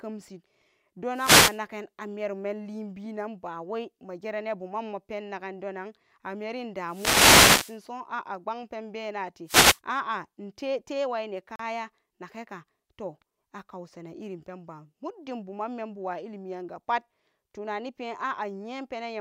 inkemshi donan manaken amerumen libi bawai megerani buman mapen naganan amerin damuwaren taksinso en a'ah nbang pen benate a'a inte waine kaya nakeka, toh ikausanen irin penba mudin buman mem bewa ilimiyanga pat tunanipe a'a iyepe ne